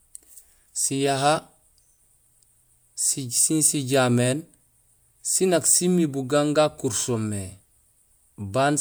Siyaha sin sijaméén sinak simiir bugaan gakuur so mé, baan